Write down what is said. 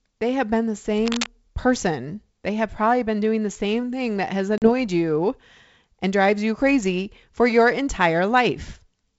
they have been the same person. They have probably been doing the same thing that has annoyed you and drives you crazy for your entire life.